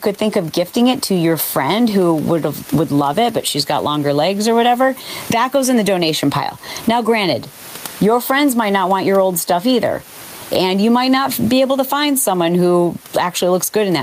could think of gifting it to your friend who would have, would love it, but she's got longer legs or whatever, that goes in the donation pile. Now, granted, your friends might not want your old stuff either. And you might not be able to find someone who actually looks good in